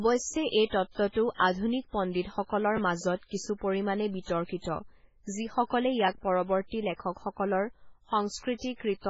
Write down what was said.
অৱশ্যে, এই তত্ত্বটো আধুনিক পণ্ডিতসকলৰ মাজত কিছু পৰিমাণে বিতৰ্কিত যিসকলে ইয়াক পৰৱৰ্তী লেখকসকলৰ সংস্কৃতিকৃত